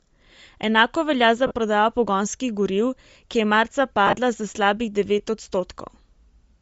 Enako velja za prodajo pogonskih goriv, ki je marca padla za slabih devet odstotkov.